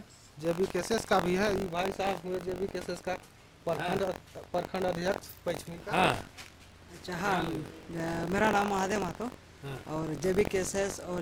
जेबी cases का भी है ये भाई साहब हुए जेबी केसेस का प्रखंड हाँ। प्रखंड अध्यक्ष पश्चिमी का हाँ। अच्छा हाँ मेरा नाम महादेव महतो हाँ। और जे बी केस एस और